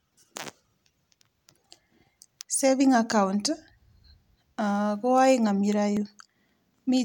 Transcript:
Savings account ko oeng ini roo,